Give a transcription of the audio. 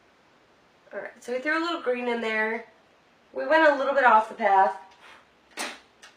Alright, so we threw a little green in there. We went a little bit off the path. But